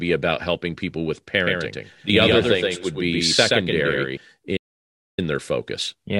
be about helping people with parenting. The yeah. other yeah. things would be secondary in in their focus.